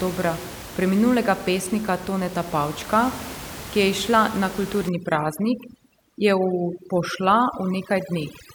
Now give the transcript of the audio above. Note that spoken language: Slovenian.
oktobra preminulega pesnika Toneta Pavčka, ki je izšla na kulturni praznik, je v pošla v nekaj dneh.